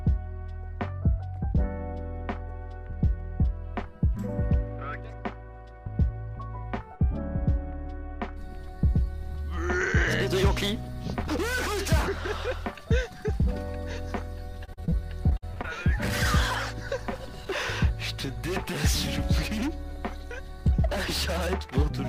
Je te déteste, je J'arrête pour